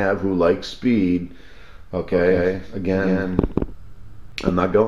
have who likes speed. Okay, again, I'm not going